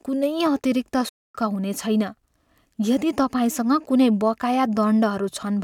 कुनै अतिरिक्त हुनेछैन। यदि तपाईँसँग कुनै बकाया दण्डहरू छन्